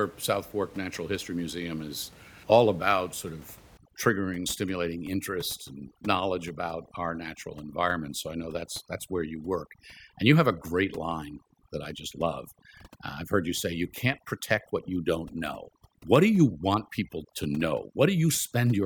your South Fork Natural History Museum is all about sort of triggering stimulating interest and knowledge about our natural environment so i know that's that's where you work and you have a great line that i just love uh, i've heard you say you can't protect what you don't know what do you want people to know? What do you spend your